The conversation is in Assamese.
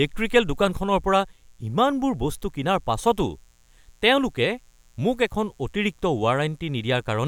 ইলেক্ট্ৰিকেল দোকানখনৰ পৰা ইমানবোৰ বস্তু কিনাৰ পাছতো তেওঁলোকে মোক এখন অতিৰিক্ত ৱাৰেণ্টি নিদিয়াৰ কাৰণে